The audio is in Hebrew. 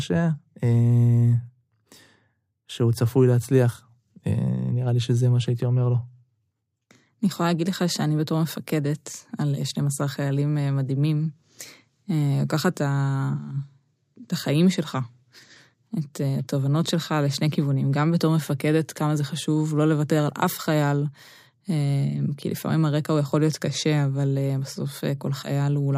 קשה, אה, שהוא צפוי להצליח. אה, נראה לי שזה מה שהייתי אומר לו. אני יכולה להגיד לך שאני בתור מפקדת על 12 אה, חיילים מדהימים, לוקחת את החיים שלך, את התובנות שלך לשני כיוונים. גם בתור מפקדת, כמה זה חשוב לא לוותר על אף חייל, כי לפעמים הרקע הוא יכול להיות קשה, אבל בסוף כל חייל הוא עולם